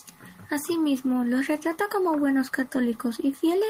Asimismo, los retrata como buenos católicos y fieles